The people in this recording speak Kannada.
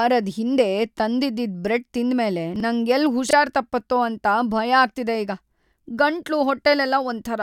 ಹಿಂದೆ ತಂದಿದ್ದಿದ್ ಬ್ರೆಡ್ ತಿಂದ್ಮೇಲೆ ನಂಗೆಲ್ಲ್‌ ಹುಷಾರ್‌ ತಪ್ಪತ್ತೋ ಅಂತ ಭಯ ಆಗ್ತಿದೆ ಈಗ. ಗಂಟ್ಲು, ಹೊಟ್ಟೆಲೆಲ್ಲ ಒಂಥರಾ